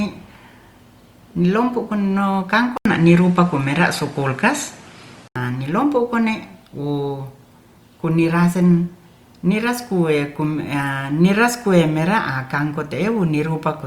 nilompu kuno kangkong na rupa komera su kulkas nilompu kone wo kunirasen niras kue mera akang kute'e kone wo kunirasen niras kue mera akang kote'e wunirupa ko